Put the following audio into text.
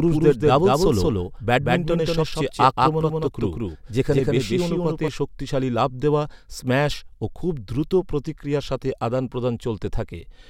পুরুষদের ডাবলস হল ব্যাডমিন্টনের সবচেয়ে আক্রমণাত্মক রূপ, যেখানে বেশী অনুপাতে শক্তিশালী লাফ দেওয়া, স্ম্যাশ ও খুব দ্রুত প্রতিক্রিয়ার সাথে আদান প্রদান চলতে থাকে।